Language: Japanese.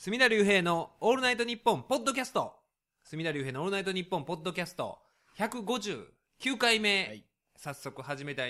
隅田隆平のオールナイトニッポンポッドキャスト隅田隆平のオールナイトニッポンポッドキャスト159回目、はい早速始めた